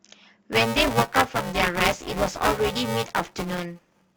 when they woke up from their rest it was already mid afternoon